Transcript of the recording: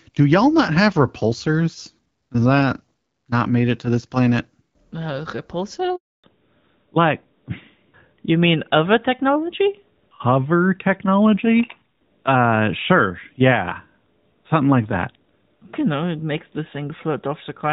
Do y'all not have repulsors? Is that not made it to this planet? Uh, repulsors? Like. you mean other technology? Hover technology? Uh, sure, yeah. Something like that. You know, it makes this thing float off the